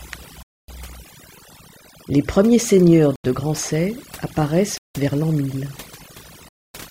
Les premiers seigneurs de Grancey apparaissent vers l'an mille.